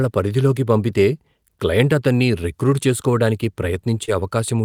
పరిధిలోకి పంపితే, క్లయింట్ అతన్ని రిక్రూట్ చేసుకోవడానికి ప్రయత్నించే అవకాశం